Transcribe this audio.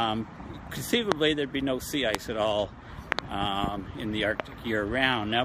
conceivably there'd be no sea ice at all um, in the Arctic year round. Now,